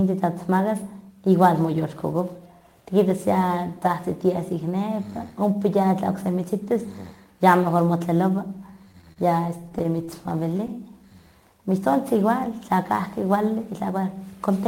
tla tikmakas igual moyolkokowa tikilis ya tzahtzitias ik nepa, ompa ya tla ksemi mitzitas ya mejor motlalowa, ya este mitzmawili, mistontzin igual tla kahki kuali titlakuah